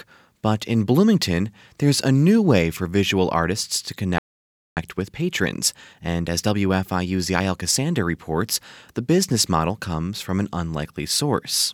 but in Bloomington, there's a new way for visual artists to connect with patrons. And as WFIU's Yael Ksander reports, the business model comes from an unlikely source.